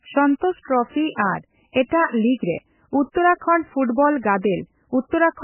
Santosh trophy ᱟᱨ ᱮᱴᱟᱜ league ᱨᱮ ᱩᱛᱛᱚᱨᱟᱠᱷᱚᱱᱰ ᱯᱷᱩᱴᱵᱚᱞ ᱜᱟᱫᱮᱞ ᱩᱛᱛᱚᱨᱟᱠᱷᱚᱱᱰ